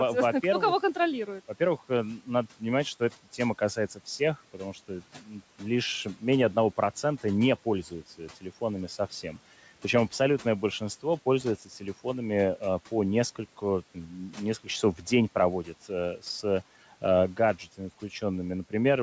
Во Кто кого контролирует? Во-первых, э, надо понимать, что эта тема касается всех, потому что лишь менее одного процента не пользуются телефонами совсем. Причем абсолютное большинство пользуется телефонами по несколько, несколько часов в день проводит с гаджетами включенными. Например,